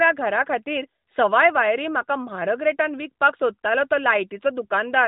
घराखातीर सवाय वायरी म्हाका म्हारग रेटान विकपाक सोदतालो तो लायटीचो दुकानकार.